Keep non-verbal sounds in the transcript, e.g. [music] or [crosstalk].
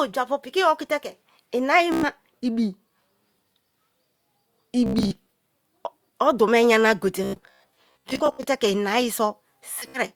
japu piki okite ke ina [unintelligible] ayi ma ibi odor me yana gote i